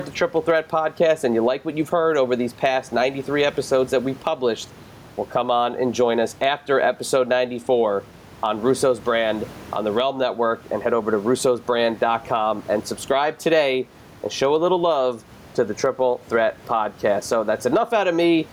the Triple Threat podcast and you like what you've heard over these past 93 episodes that we published, well, come on and join us after episode 94 on Russo's Brand on the Realm Network and head over to russosbrand.com and subscribe today and show a little love to the Triple Threat podcast. So that's enough out of me.